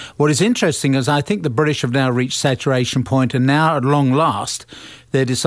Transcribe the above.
What is interesting is I think the British have now reached saturation point, and now at long last, they're